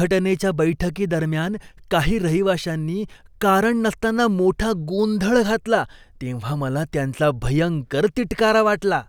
संघटनेच्या बैठकीदरम्यान काही रहिवाशांनी कारण नसताना मोठा गोंधळ घातला तेव्हा मला त्यांचा भयंकर तिटकारा वाटला.